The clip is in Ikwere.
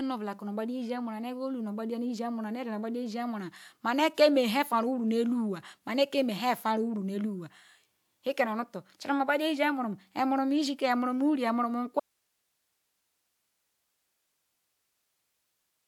nye-nu-nyeobula kene gbadiya Isiemuruya yolubkene agbadiya Isiemuruya ye-eli kene agbadiya Isiemuruya mayekeme nha venuru nu oluanwa, mayekeme nhe vena uru ne olunwa nhe kanu onutor nchem agbadiya Isiemurum emurum Isika emurum nu uve emurum nu nkwa keveoo,